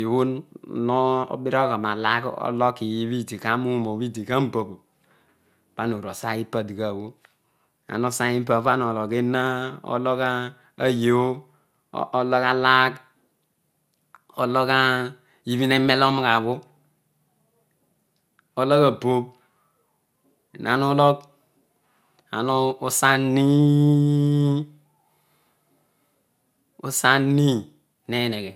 ho nrioghuha nalagh olo kita nuun obho pana one oba ipa bho dikua bho osani pabho pana ologh ena ologh ayo. ologh alagh. ologh ibi ne melon gha bho. oloabobh nanulogh uui